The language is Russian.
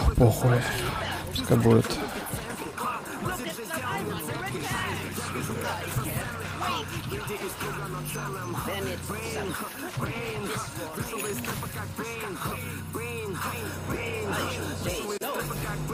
похуй. Пускай будет.